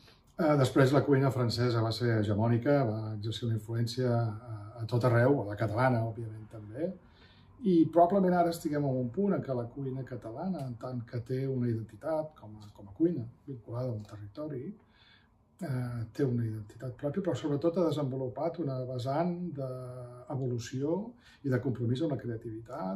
Eh, després la cuina francesa va ser hegemònica, va exercir una influència a, eh, a tot arreu, a la catalana, òbviament, també. I probablement ara estiguem en un punt en què la cuina catalana, en tant que té una identitat com a, com a cuina vinculada a un territori, Eh, té una identitat pròpia, però sobretot ha desenvolupat una vessant d'evolució i de compromís amb la creativitat